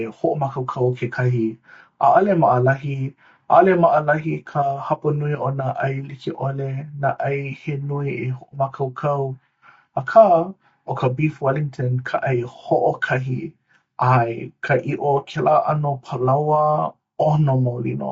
hoʻomākaukau kekahi. ʻaʻale maʻalahi ʻaʻale maʻalahi ka hapanui o nā ʻai like ʻole nā ʻai he nui e hoʻomākaukau akā ʻo ka beef wellington ka ʻai hoʻokahi ʻae ka ʻiʻo kēlā ʻano palaoa ʻono maoli nō